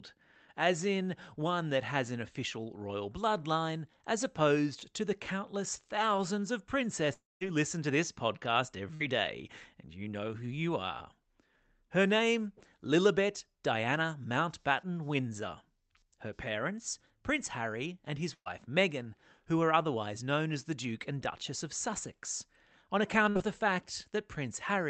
as in one that has an official royal bloodline, as opposed to the countless thousands of princesses who listen to this podcast every day, and you know who you are. Her name, Lilibet Diana Mountbatten Windsor. Her parents, Prince Harry and his wife Meghan, who are otherwise known as the Duke and Duchess of Sussex, on account of the fact that Prince Harry